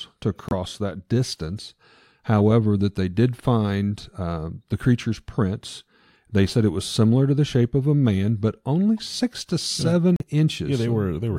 to cross that distance. However, that they did find uh, the creature's prints. They said it was similar to the shape of a man, but only six to seven yeah. inches. Yeah, they were they were